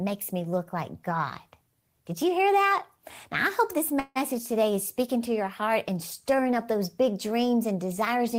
makes me look like God. Did you hear that? Now, I hope this message today is speaking to your heart and stirring up those big dreams and desires